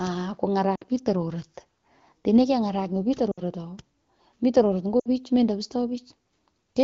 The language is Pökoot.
akung’arak pich tororot otini keng’arak pich tororot. otini keng’arak pich tororot nyu oo mii tororot ngo pich mendo pusto pich